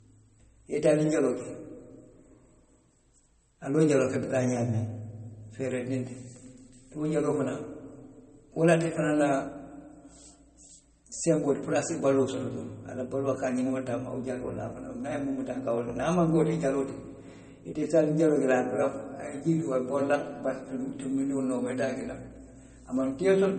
ye taaliŋ jaloo je. a la jaloo ka dadaa ňaamiŋ, feereendiŋ teŋ. Duŋ wo jaloo fanaŋ. wo loŋ ate fanaŋ na senboo ti puru a se baluo soto noo, ala baluo, a ka a ňiniŋ wo le jaloo le la. niŋ a ye miŋ muta, ka wo domo; niŋ a maŋ ke wo jaloo ti, ite taaliŋ jaloo je la, a ye jii duuma, a be bori la tunbi ndiŋolu nooma. Ite a je la. A maŋ tio soto